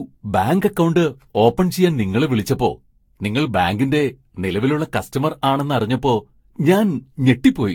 Bank account open ചെയ്യാൻ നിങ്ങളെ വിളിച്ചപ്പോ നിങ്ങൾ ബാങ്കിന്റെ നിലവിലുള്ള കസ്റ്റമർ ആണെന്ന് അറിഞ്ഞപ്പോ ഞാൻ ഞെട്ടിപ്പോയി.